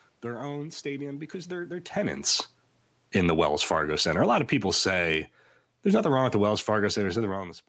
their own stadium because they're they're tenants in the Wells Fargo Center. A lot of people say there's nothing wrong with the Wells Fargo Center. There's nothing wrong with the